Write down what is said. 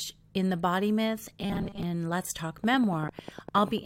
in The Body Myth and in Let's Talk Memoir, I'll be